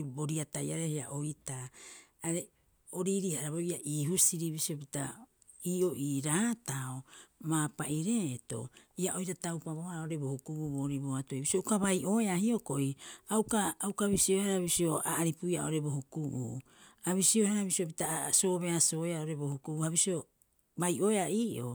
bo riataiarei haia oitaa. Are o riirii- haraaboroo ii'aa ii husiri bisio pita, ii'oo ii raatao baapa'i reeto ia oira taupabohara oo'ore bo hukubuu boorii boatoi. Bisio uka bai'oeaa hioko'i a uka, uka bisioehara bisio a aripuiiaa oo'ore bo hukubuu. A bisioehara bisio pita a soobesooea oo'ore bo hukubuu. Ha bisio bai'oeaa ii'oo.